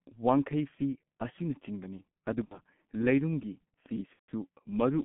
ꯋꯥꯡꯈꯩ ꯐꯤ ꯑꯁꯤꯅꯆꯤꯡꯕꯅꯤ ꯑꯗꯨꯒ ꯂꯩꯔꯨꯝꯒꯤ ꯐꯤꯁꯤꯁꯨ ꯃꯔꯨ